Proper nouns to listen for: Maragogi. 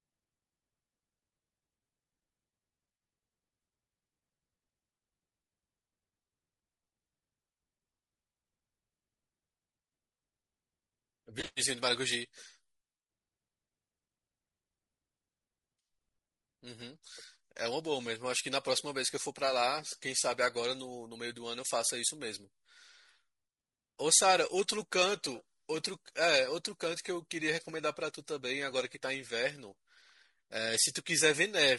Vizinho de Maragogi. Uhum. É uma boa mesmo. Eu acho que na próxima vez que eu for pra lá, quem sabe agora no, no meio do ano eu faça isso mesmo. Ô, Sara, outro canto, outro, é, outro canto que eu queria recomendar pra tu também, agora que tá inverno, é, se tu quiser ver neve,